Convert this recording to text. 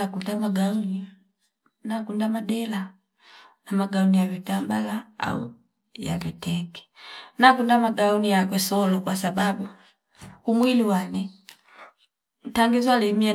kuta magauni nakunda madela na magauni ya vitambala au ya vitenge nakunda magauni ya wesolo kwa sababu umwili wani mtangeza lemwia